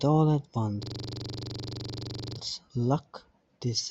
all at once Wethermill's luck deserted